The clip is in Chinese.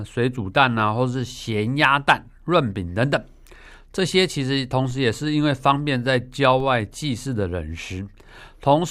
水煮蛋啊，或者是咸鸭蛋、润饼等等。这些其实同时也是因为方便在郊外祭祀的人食，同